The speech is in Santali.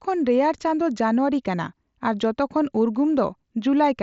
ᱨᱮᱭᱟᱲ ᱪᱟᱸᱫᱳ ᱡᱟᱱᱩᱣᱟᱨᱤ ᱠᱟᱱᱟ, ᱟᱨ ᱡᱚᱛᱚᱠᱷᱚᱱ ᱩᱨᱜᱩᱢ ᱫᱚ ᱡᱩᱞᱟᱭ